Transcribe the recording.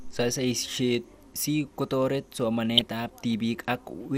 Saisaishet si kotoret somanet ab tipik ak